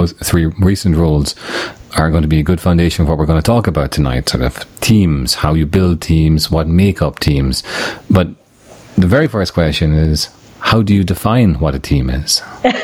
three recent roles are going to be a good foundation for what we're going to talk about tonight. Sort of teams, how you build teams, what make up teams. But the very first question is how do you define what a team is?